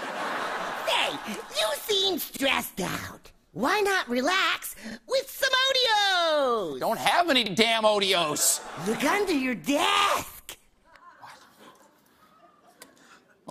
Say, you seem stressed out. Why not relax with some odios? Don't have any damn odios. Look under your desk. What?